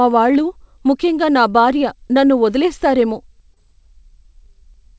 మా వాళ్ళు, ముఖ్యంగా నా భార్య నన్ను వదిలేస్తారెమో.